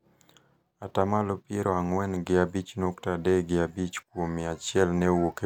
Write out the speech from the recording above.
ata malo piero ang'wen gi abich nyukta adek gi abchi kuom mia achiel ne wuok